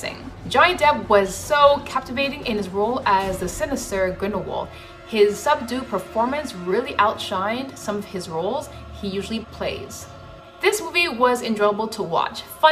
missing. Johnny Depp was so captivating in his role as the sinister Grindelwald. His subdued performance really outshined some of his roles he usually plays. This movie was enjoyable to watch,